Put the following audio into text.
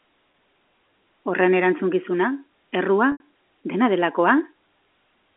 Horren erantzukizuna, errua, dena delakoa?